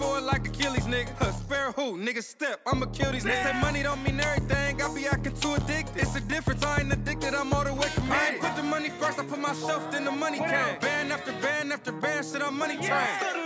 for it like Achilles, nigga. Huh, spare who? Nigga, step, I'ma kill these niggas. They say money don't mean everything, I be acting too addicted. It's a difference, I ain't addicted, I'm all the way committed. I put the money first, I put myself, then the money came. Band after band after band, shit, I'm money train.